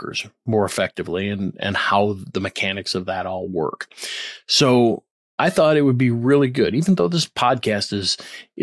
more effectively, and and how the mechanics of that all work. So I thought it would be really good, even though this podcast is